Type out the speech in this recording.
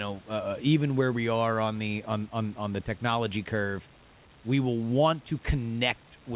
know, uh, uh, even where we are on the on, on on the technology curve, we will want to connect